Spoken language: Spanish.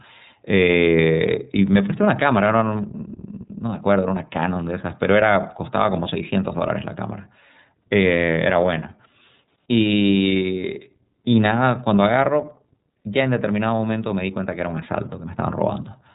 Eh, y me prestó una cámara, era un- no me acuerdo, era una Canon de esas, pero era, costaba como 600 dólares la cámara. Eh, era buena. Y, y nada, cuando agarro, ya en determinado momento me di cuenta que era un asalto, que me estaban robando.